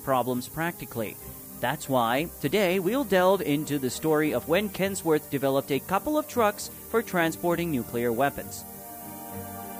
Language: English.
problems practically. That's why, today, we'll delve into the story of when Kenworth developed a couple of trucks for transporting nuclear weapons.